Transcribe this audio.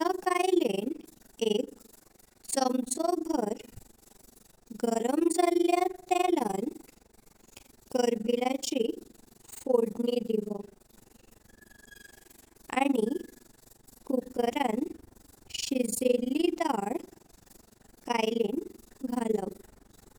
काल्येन चामचो भर गरम जाल्या तेलान कर्बिलाची फोडणी दिउप। आनी कुकरां शिजेळी दाल कयलिन घालप।